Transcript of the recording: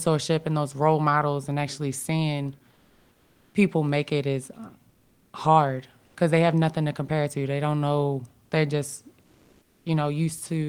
mentorship and those role models and actually seeing people make it is uh, hard because they have nothing to compare it to. They don't know, they're just, you know, used to